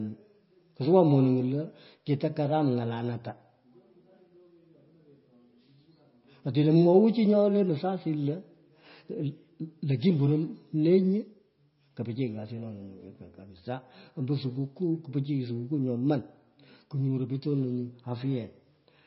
nyu ksuwa monung'o lo, kito karam ngalanata. Otino mwowu chi ngo le mzazi lo, lo. Kumburei, lenyi, kupichiy kesinona nyo kapsaa ombo sukukuu. nyoman, kunguru pich tono nyuu afyen,